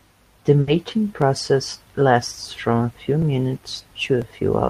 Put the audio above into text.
The mating process lasts from a few minutes to a few